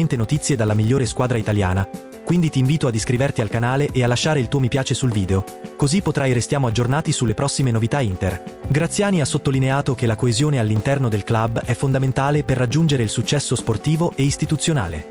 notizie dalla migliore squadra italiana, quindi ti invito ad iscriverti al canale e a lasciare il tuo mi piace sul video, così potrai restiamo aggiornati sulle prossime novità Inter. Graziani ha sottolineato che la coesione all'interno del club è fondamentale per raggiungere il successo sportivo e istituzionale.